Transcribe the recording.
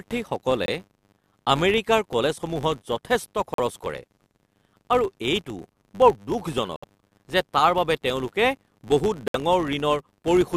শিক্ষাৰ্থীসকলে আমেৰিকাৰ কলেজসমূহত যথেষ্ট খৰচ কৰে আৰু এইটো বৰ দুখজনক যে তাৰ বাবে তেওঁলোকে বহুত ডাঙৰ ঋণৰ পৰিশোধ